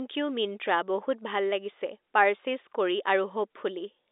ইও মিনট্ৰা বহুত ভাল লাগিছে, পাৰ্ছেছ কৰি আৰু হ'পফুলি